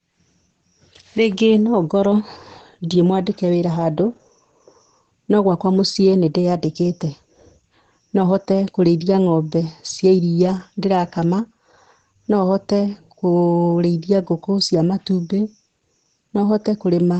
Rĩngĩ no ngorwo ndirĩ mwandĩke wĩra handũ no gwakwa mũciĩ nĩ ndĩyandĩkĩte, no hote kũrĩithia ng'ombe cia iria ndĩrakama, no hote kũrĩithia ngũkũ cia matũmbĩ, no hote kũrĩma